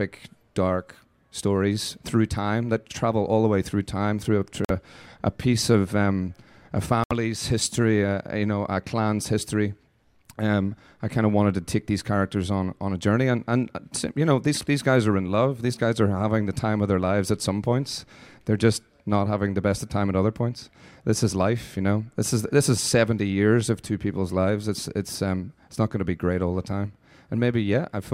epic, dark stories through time that travel all the way through time, through a, through a, a piece of um, a family's history, a, uh, you know, a clan's history. Um, I kind of wanted to take these characters on, on a journey, and, and uh, you know these these guys are in love. These guys are having the time of their lives at some points. They're just not having the best of time at other points. This is life, you know. This is this is 70 years of two people's lives. It's it's um it's not going to be great all the time. And maybe yeah, I